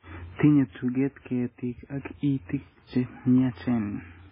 Tinyei tuget, keetiik ak itiik che myachen.